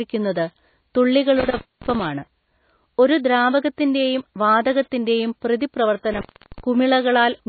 നിയന്ത്രിക്കുന്നത് തുള്ളികളുടെ വലിപ്പമാണ്. ഒരു ദ്രാവകത്തിന്റെയും വാതകത്തിന്റെയും പ്രതിപ്രവർത്തനം കുമിളകളാൽ